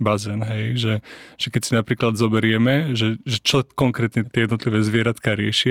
bazén, hej, že, že keď si napríklad zoberieme, že, že čo konkrétne tie jednotlivé zvieratka riešia,